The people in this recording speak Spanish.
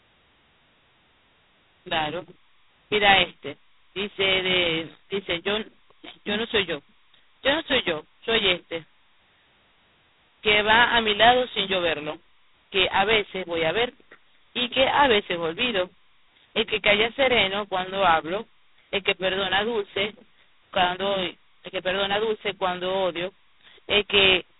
claro. Mira este. Dice de, dice, yo, yo no soy yo. Yo no soy yo, soy este, que va a mi lado sin yo verlo, que a veces voy a ver y que a veces olvido, el que calla sereno cuando hablo, el que perdona dulce cuando, el que perdona dulce cuando odio, el que